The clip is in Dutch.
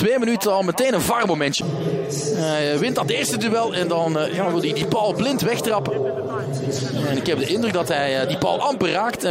twee minuten al meteen een varmomentje. Hij eh, wint dat eerste duel en dan ja, wil hij die bal blind wegtrappen. En ik heb de indruk dat hij die bal amper raakt. En